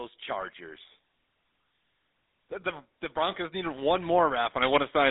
Chargers. Said the the Broncos needed one more ref, and I want to sign